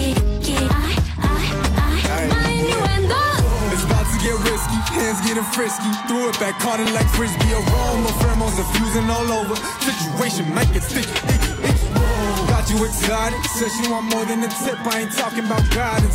getting frisky. Threw it back, caught it like frisbee. Aroma, pheromones fusing all over. Situation make it sticky, icky, icky. Got you excited, says you want more than a tip. I ain't talking about God and